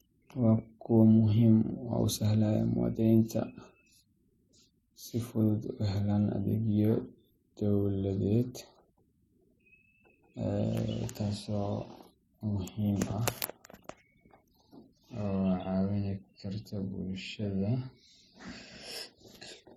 waa kuwo muhiim ah oo u sahlaya muwaadiniinta inay si fudud u helaan adeegyo dowladeed oo kala duwan hal meel.